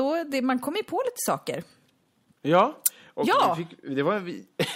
då, det, man kommer ju på lite saker. Ja, Och ja. Fick, det, en,